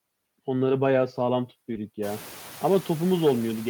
onları bayağı sağlam tutuyorduk ya. Ama topumuz olmuyordu